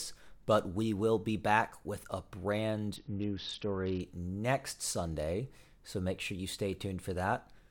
but we will be back with a brand new story next Sunday, so make sure you stay tuned for that.